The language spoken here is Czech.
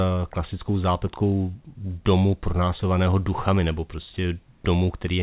klasickou zápetkou domu pronásovaného duchami, nebo prostě domu, který je